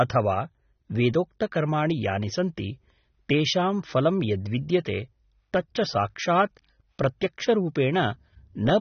अथवा वेदोक्तकर्माणि यानि सन्ति तेषां फलं यद्विद्यते तच्च साक्षात् प्रत्यक्षरूपेण न